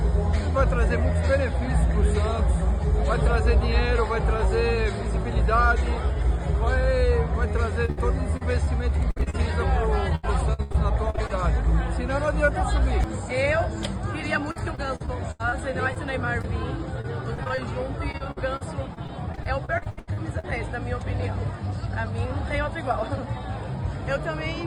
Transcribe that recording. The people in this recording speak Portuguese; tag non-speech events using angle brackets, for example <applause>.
vai trazer muitos benefícios pro Santos. Vai trazer dinheiro, vai trazer visibilidade vai, vai trazer todos os investimentos que precisa para o Santos na atualidade. Senão não adianta subir. Eu queria muito que o Ganso voltasse, ainda mais se o Neymar vir, os dois juntos e o Ganso é o perfeito camisa 10, na minha opinião. A mim não tem outro igual. <laughs> Eu também